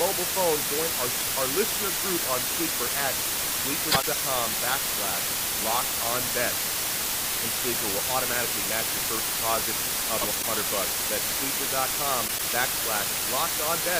mobile phone, join our, our listener group on Sleeper at sleeper.com backslash locked on bets. And Sleeper will automatically match your first deposit up to 100 bucks. That's sleeper.com backslash locked on bets,